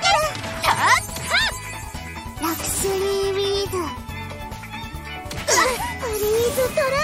から楽にリーズトラック